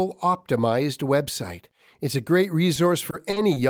optimized website. It's a great resource for any young